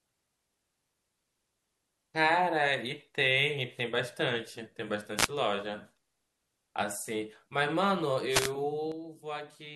Cara, e tem, e tem bastante, tem bastante loja, assim. Mas, mano, eu vou aqui,